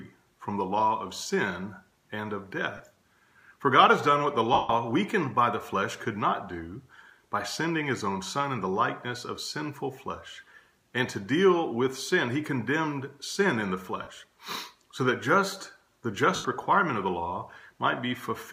from the law of sin and of death. For God has done what the law, weakened by the flesh, could not do by sending his own Son in the likeness of sinful flesh. And to deal with sin, he condemned sin in the flesh, so that just the just requirement of the law might be fulfilled